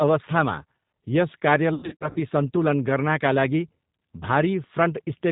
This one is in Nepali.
अवस्थामा यस कार्यलाई प्रतिसन्तुलन गर्नाका लागि भारी फ्रन्ट